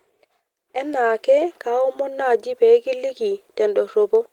enaake kaaomon naaji peekiliki te endorropo